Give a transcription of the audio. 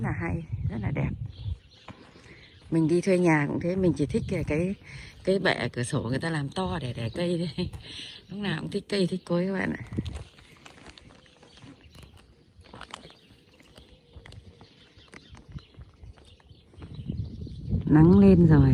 là hay rất là đẹp mình đi thuê nhà cũng thế mình chỉ thích cái cái bệ cửa sổ người ta làm to để để cây đấy lúc nào cũng thích cây thích cối các bạn ạ nắng lên rồi